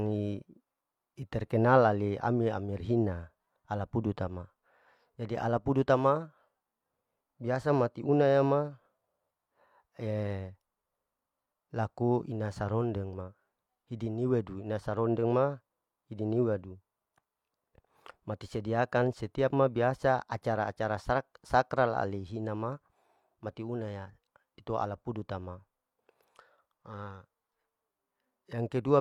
i iterkenal alei ami-amir hina ala pudu tama, jadi ala pudu tama biasa mati una ya ma, laku ina sarondeng ma, hidiniwedu ina sarondeng ma niwedu, matisediakan setiap ma biasa acara-acara sakral aleihin ama matiuna titu ala pudu tama, yang kedua